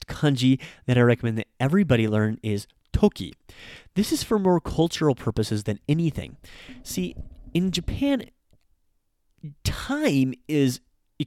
kanji that I recommend that everybody learn is toki. This is for more cultural purposes than anything. See, in Japan, time is